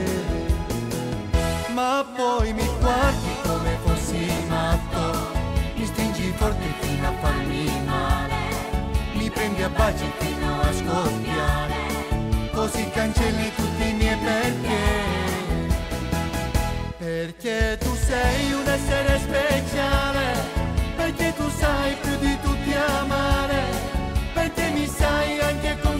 Ma poi mi guardi matto, mi stringi forte fino a farmi male, mi prendi a baci fino a scoppiare, così cancelli tutti i miei perché. Perché tu sei un essere speciale, perché tu sai più di tutti.